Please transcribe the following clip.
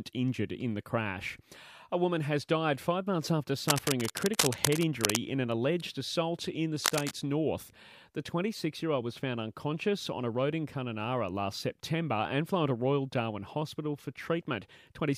injured in the crash. A woman has died 5 months after suffering a critical head injury in an alleged assault in the state's north. The 26-year-old was found unconscious on a road in Kununurra last September and flown to Royal Darwin Hospital for treatment.